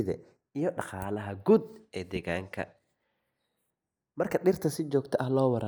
iyo dhaqaalaha guud ee deegaanka. Marka dhirta si joogto ah loo